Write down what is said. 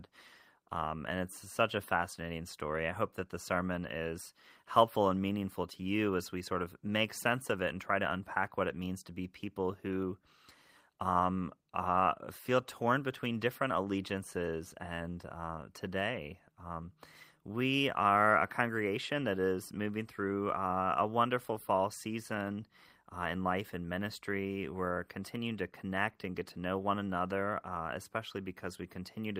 Um, and it's such a fascinating story. I hope that the sermon is helpful and meaningful to you as we sort of make sense of it and try to unpack what it means to be people who um, uh, feel torn between different allegiances and uh, today. Um, we are a congregation that is moving through uh, a wonderful fall season uh, in life and ministry. We're continuing to connect and get to know one another, uh, especially because we continue to